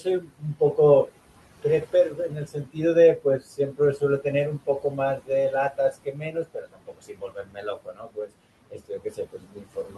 soy un poco prepper en el sentido de, pues siempre suelo tener un poco más de latas que menos, pero tampoco sin volverme loco, ¿no? Pues esto yo qué sé, pues mi forma,